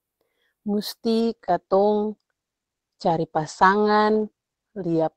musti katong cari pasangan, lia